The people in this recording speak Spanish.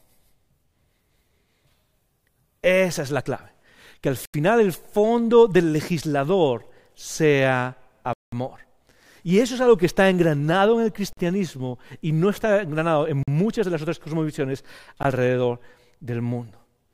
Esa es la clave. Que al final el fondo del legislador sea amor. Y eso es algo que está engranado en el cristianismo y no está engranado en muchas de las otras cosmovisiones alrededor del mundo.